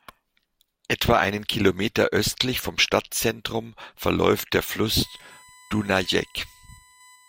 Etwa einen Kilometer östlich vom Stadtzentrum verläuft der Fluss Dunajec.